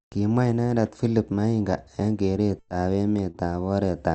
Kimwa inendet Philip Mainga eng keret ab emet ab oret